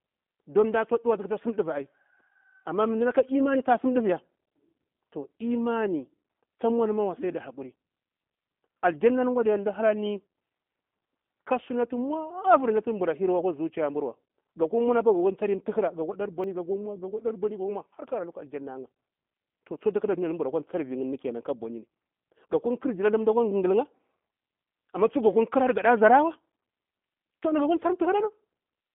don mda tsuktu ɗuwasi kata sum ɗuva amma mdana ka imani ta tsuktu sum ɗuraya ta imani tsa mauwa sai ka hakuri aljannani gwa mda hara ni ka suna mauvir natutu mburu ambura hirwa akwa zuciya mburu to ga kwa mauri ga kwa gha apa gakwa mau ga kwa ɗar bauni har kara lukwa aljanna tsu apani tu mburu akwa tsarari gakwa khar jiri mda akwa ghal iya an gakwa mau ata kira thahera.